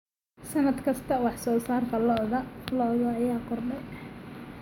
Sannad kasta, wax soo saarka lo'da lo'da ayaa kordhay.